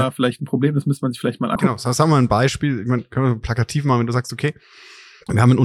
ja. vielleicht ein Problem, das müsste man sich vielleicht mal angucken. Genau, das so, haben wir ein Beispiel, ich man können wir plakativ machen, wenn du sagst, okay, wir haben ein